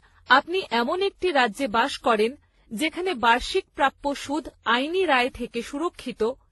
আপনি এমন একটি রাজ্যে বাস করেন যেখানে বার্ষিক প্রাপ্য সুদ আইনি রায় থেকে সুরক্ষিত